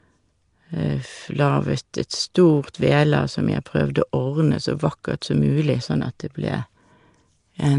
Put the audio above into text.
f Laget et stort vedlag som jeg prøvde å ordne så vakkert som mulig, sånn at det ble en